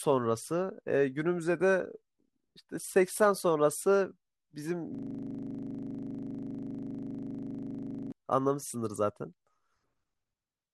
sonrası e, günümüze de işte 80 sonrası bizim Anlamışsındır zaten.